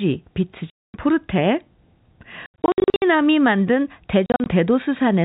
비트젠 포르테, 꽃미남이 만든 대전 대도수산에서